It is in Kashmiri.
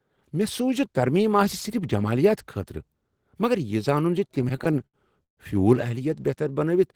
مےٚ سوچ زِ ترمیم آسہٕ صرف جمالیات خٲطرٕ، مگر یہ زانُن ز تم ہیکن فیول اہلیت بہتر بنٲوتھ